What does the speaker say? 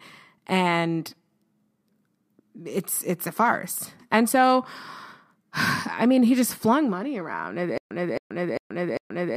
and it's it's a farce and so i mean he just flung money around it, it